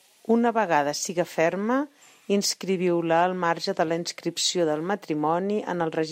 Una vegada siga ferma, inscriviu-la al marge de la inscripció del matrimoni en el